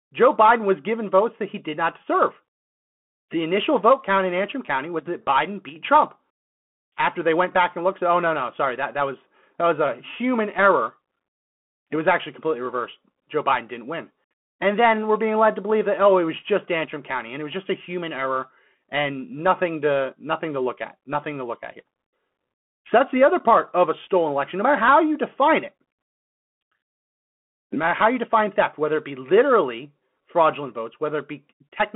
Joe Biden was given votes that he did not deserve. The initial vote count in Antrim County was that Biden beat Trump. After they went back and looked, said, "Oh no, no, sorry that that was that was a human error." It was actually completely reversed. Joe Biden didn't win. And then we're being led to believe that oh, it was just Antrim County and it was just a human error and nothing to nothing to look at, nothing to look at here. So that's the other part of a stolen election. No matter how you define it, no matter how you define theft, whether it be literally fraudulent votes, whether it be